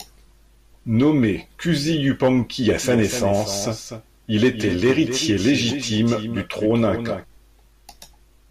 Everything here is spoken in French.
Nommé Cusi Yupanqui à sa naissance, il était l'héritier légitime du trône inca.